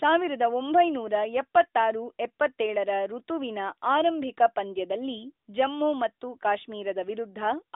೧೯೭೬-೭೭ ರ ಋತುವಿನ ಆರಂಭಿಕ ಪಂದ್ಯದಲ್ಲಿ ಜಮ್ಮು-ಮತ್ತು-ಕಾಶ್ಮೀರದ ವಿರುದ್ಧ